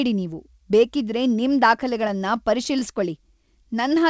ನೀವು. ಬೇಕಿದ್ರೆ ನಿಮ್ ದಾಖಲೆಗಳ್ನ ಪರಿಶೀಲ್ಸ್‌ಕೊಳಿ. ನನ್ಹತ್ರ